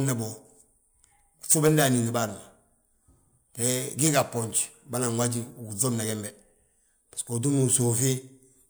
bo, ŧubi ndaani ngi bâan ma, gee ga bboonj bânan waaji ginŧubna gembe. Bisgo, utúm wi suufi,